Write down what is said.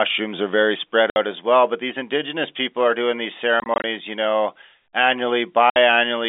mushrooms are very spread out as well. But these indigenous people are doing these ceremonies, you know annually, biannually,